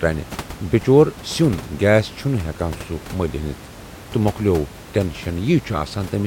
رنہِ بِچور سیُٚن گیس چھُنہٕ ہٮ۪کان سُہ مٔلۍ أنِتھ تہٕ مَۄکلیو ٹٮ۪نشن یی چھِ آسان تٔمِس